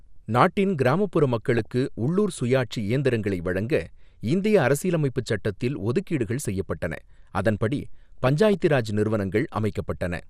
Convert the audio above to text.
நாட்டின் கிராமப்புற மக்களுக்கு உள்ளூர் சுயாட்சி இயந்திரங்களை வழங்க, இந்திய அரசியலமைப்புச் சட்டத்தில் ஒதுக்கீடுகள் செய்யப்பட்டன, அதன்படி பஞ்சாயத்தி ராஜ் நிறுவனங்கள் அமைக்கப்பட்டன.